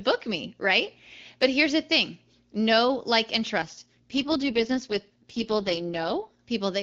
book me, right? But here's the thing know, like, and trust people do business with people they know, people they